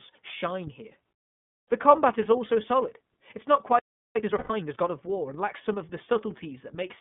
shine here. The combat is also solid. It's not quite as refined as God of War and lacks some of the subtleties that make